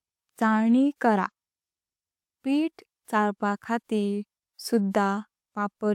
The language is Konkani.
चालणी करप। पिठ चालापा खातीर सुद्धा